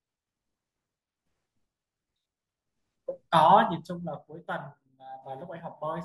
có nhìn chung là cuối tuần à, và lúc anh học bơi